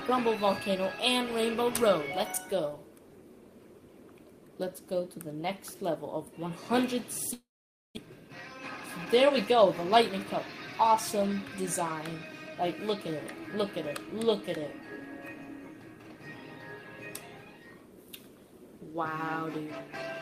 Grumble Volcano, and Rainbow Road. Let's go. Let's go to the next level of 100cc. So there we go, the Lightning Cup. Awesome design. Like, look at it. Look at it. Look at it. Wow, dude.